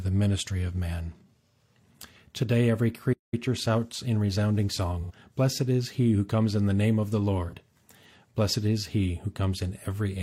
the ministry of man. Today every creature shouts in resounding song, Blessed is he who comes in the name of the Lord. Blessed is he who comes in every